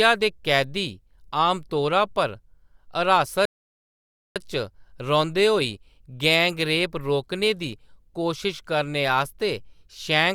दे कैदी आमतौरा पर हरासत च रौंह्‌‌‌दे होई गैंग रेप रोकने दी कोशश करने आस्तै "शैंक"